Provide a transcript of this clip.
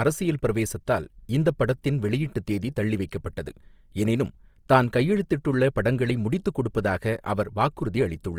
அரசியல் பிரவேசத்தால் இந்தப் படத்தின் வெளியீட்டுத் தேதி தள்ளிவைக்கப்பட்டது, எனினும் தான் கையெழுத்திட்டுள்ள படங்களை முடித்துக் கொடுப்பதாக அவர் வாக்குறுதி அளித்துள்ளார்.